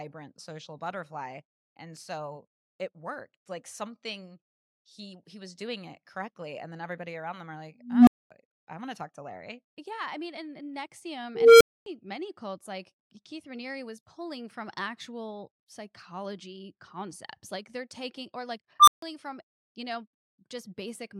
vibrant social butterfly. And so it worked. Like something he he was doing it correctly and then everybody around them are like I want to talk to Larry. Yeah, I mean, in, in NXIVM many many cults, like Keith Raniere was pulling from actual psychology concepts. Like they're taking or like pulling from you know just basic